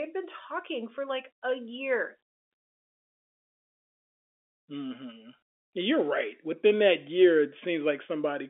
had been talking for like a year mm-hmm you're right within that year it seems like somebody